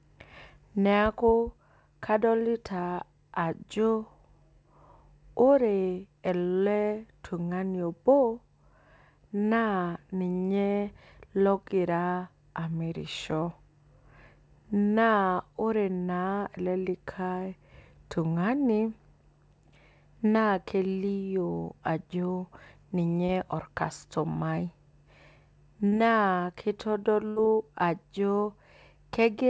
Neeku kadolita ajo ore ele tung'ani obo naa ninye logira amirisho. Naa ore naa ele likae tungani na kelio ajo ninye orcustomai. Naa kitodolu ajo kegira